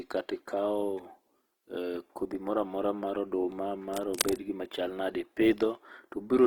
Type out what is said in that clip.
kati ikaw kodhi moro amora mar oduma mar obed gimachal nade ipidho to biro